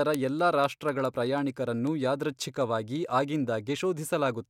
ಎಲ್ಲ ರಾಷ್ಟ್ರಗಳ ಪ್ರಯಾಣಿಕರನ್ನು ಯಾದೃಚ್ಛಿಕವಾಗಿ ಆಗಿಂದಾಗ್ಗೆ ಶೋಧಿಸಲಾಗುತ್ತದೆ.